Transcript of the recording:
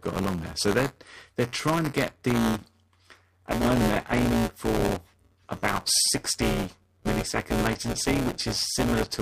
got along there. So they're they're trying to get the at the moment they're aiming for about 60 millisecond latency, which is similar to